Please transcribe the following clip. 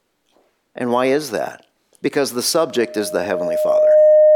And why is that? Because the subject is the Heavenly Father.